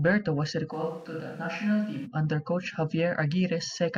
Alberto was recalled to the national team under coach Javier Aguirre's second